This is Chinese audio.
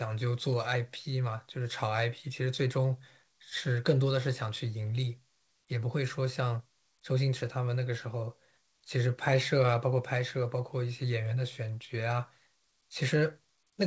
讲究做 IP 嘛，就是炒 IP，其实最终是更多的是想去盈利，也不会说像周星驰他们那个时候，其实拍摄啊，包括拍摄，包括一些演员的选角啊，其实那